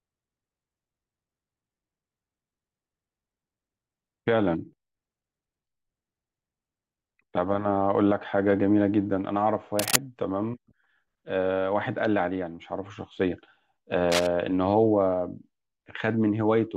فعلا طب انا اقول لك حاجه جميله جدا انا اعرف واحد تمام آه واحد قال لي عليه يعني مش عارفه شخصيا آه ان هو خد من هوايته